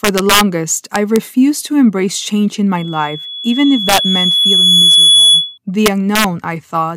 For the longest, I refused to embrace change in my life, even if that meant feeling miserable. The unknown, I thought,